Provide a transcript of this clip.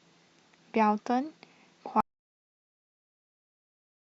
Belton Kwame